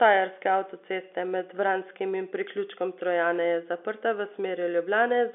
štajerske avtoceste med Vranskim in priključkom Trojane je zaprta v smeri Ljubljane